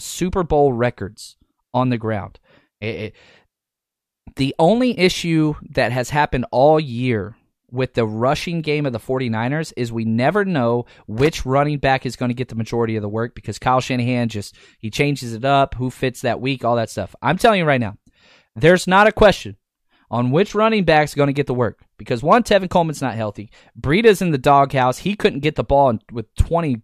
Super Bowl records on the ground. It, it, the only issue that has happened all year with the rushing game of the 49ers is we never know which running back is going to get the majority of the work because Kyle Shanahan just he changes it up, who fits that week, all that stuff. I'm telling you right now, there's not a question on which running back's going to get the work. Because one, Tevin Coleman's not healthy. Breida's in the doghouse. He couldn't get the ball with 20